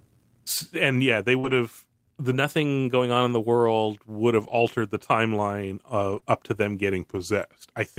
And yeah, they would have the nothing going on in the world would have altered the timeline uh, up to them getting possessed. I think